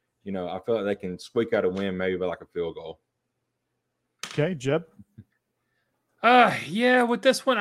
you know, I feel like they can squeak out a win maybe by like a field goal. Okay, Jeb. Uh, yeah, with this one, I